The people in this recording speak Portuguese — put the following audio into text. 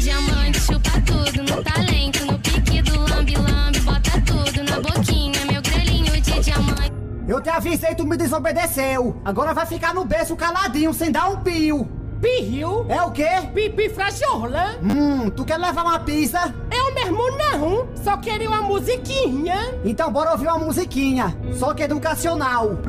diamante, chupa Eu te avisei, tu me desobedeceu. Agora vai ficar no berço caladinho, sem dar um pio. Pio? É o quê? Pipi frajola. Hum, tu quer levar uma pizza? Eu mesmo não, só queria uma musiquinha. Então bora ouvir uma musiquinha, só que educacional.